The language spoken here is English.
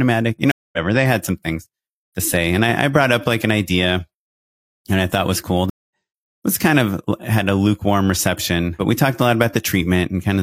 animatic, you know, whatever. They had some things to say. And I, I brought up like an idea and I thought was cool was kind of had a lukewarm reception, but we talked a lot about the treatment and kind of